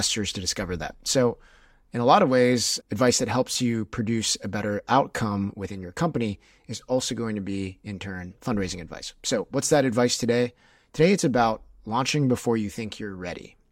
investors to discover that. So, in a lot of ways, advice that helps you produce a better outcome within your company is also going to be, in turn, fundraising advice. So, what's that advice today? Today, it's about launching before you think you're ready.